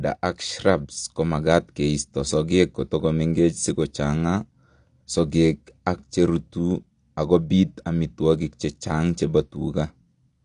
ak shrubskomakat keisto sogek kotakomengech si kochang'a sokek ak cherutu akobiit amitwokik che chang' chebo tuga